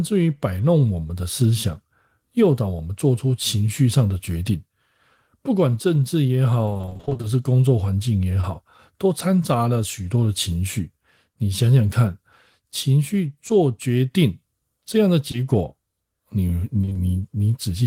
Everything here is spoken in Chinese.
至于摆弄我们的思想，诱导我们做出情绪上的决定。不管政治也好，或者是工作环境也好，都掺杂了许多的情绪。你想想看，情绪做决定这样的结果，你你你你仔细